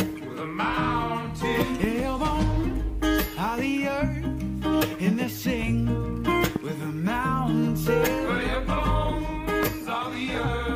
with the mountains. Your bones all the earth and they sing.